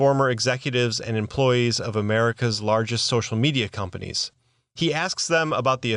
former executives and employees of America's largest social media companies. He asks them about the